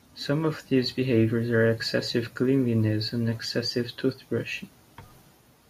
Some of these behaviors are excessive cleanliness and excessive toothbrushing.